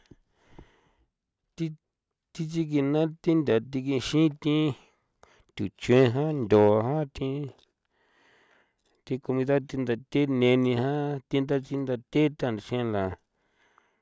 thi thi tsigina thi ntha thigixin thi thuchjuin jan ntho jan thi thi comida thi ndathe neni jan thi ntha sindathe than xela